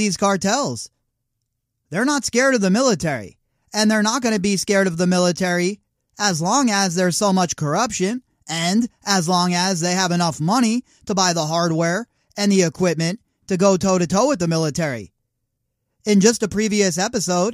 these cartels. They're not scared of the military, and they're not going to be scared of the military as long as there's so much corruption and as long as they have enough money to buy the hardware and the equipment to go toe to toe with the military. In just a previous episode,